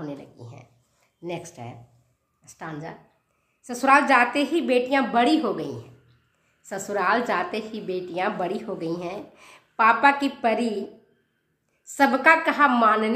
होने लगी हैं नेक्स्ट है स्टांजा ससुराल जाते ही बेटियां बड़ी हो गई हैं ससुराल जाते ही बेटियां बड़ी हो गई हैं पापा की परी सबका कहा मानने